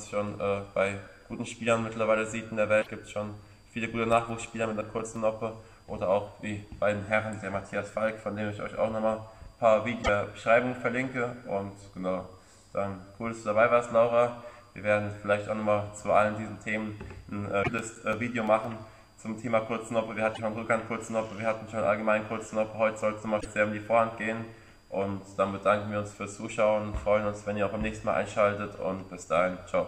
es schon äh, bei guten Spielern mittlerweile sieht in der Welt. gibt schon viele gute Nachwuchsspieler mit einer kurzen Noppe oder auch wie bei den Herren, der Matthias Falk, von dem ich euch auch nochmal ein paar Videos der Beschreibung verlinke. Und genau, dann cool, dass du dabei warst, Laura. Wir werden vielleicht auch nochmal zu allen diesen Themen ein äh, gebündeltes äh, Video machen zum Thema Kurznopper. Wir hatten schon Rückhand-Kurznopper, wir hatten schon allgemein Kurznopper. Heute soll es nochmal speziell um die Vorhand gehen. Und dann bedanken wir uns fürs Zuschauen, freuen uns, wenn ihr auch beim nächsten Mal einschaltet und bis dahin, ciao.